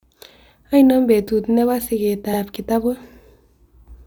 Ainon betut ne po sigetap kiptabut